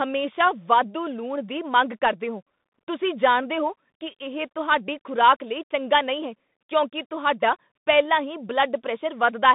ਹਮੇਸ਼ਾ ਵਾਧੂ ਲੂਣ ਦੀ ਮੰਗ ਕਰਦੇ ਹੋ! ਤੁਸੀਂ ਜਾਣਦੇ ਹੋ ਕੀ ਇਹ ਤੁਹਾਡੀ ਖ਼ੁਰਾਕ ਲਈ ਚੰਗਾ ਨਹੀਂ ਹੈ ਕਿਉਂਕਿ ਤੁਹਾਡਾ ਪਹਿਲਾਂ ਹੀ ਬਲੱਡ ਪ੍ਰੈਸ਼ਰ ਵੱਧਦਾ